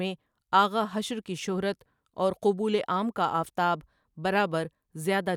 میں آغا حشر کی شہرت اور قبولِ عام کا آفتاب برابر زیادہ